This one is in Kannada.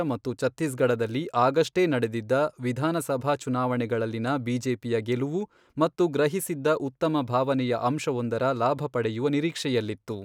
ಮತ್ತು ಛತ್ತೀಸ್ಗಢದಲ್ಲಿ ಆಗಷ್ಟೇ ನಡೆದಿದ್ದ ವಿಧಾನಸಭಾ ಚುನಾವಣೆಗಳಲ್ಲಿನ ಬಿಜೆಪಿಯ ಗೆಲುವು ಮತ್ತು ಗ್ರಹಿಸಿದ್ದ ಉತ್ತಮ ಭಾವನೆಯ ಅಂಶವೊಂದರ ಲಾಭ ಪಡೆಯುವ ನಿರೀಕ್ಷೆಯಲ್ಲಿತ್ತು.